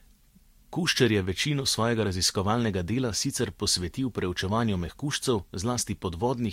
Kuščer je večino svojega raziskovalnega dela sicer posvetil preučevanju mehkužcev, zlasti podvodnih